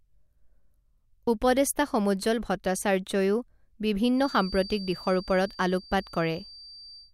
উপদেষ্টা সমুজ্জ্বল ভট্টাচাৰ্যইও বিভিন্ন সাম্প্ৰতিক দিশৰ ওপৰত আলোকপাত কৰে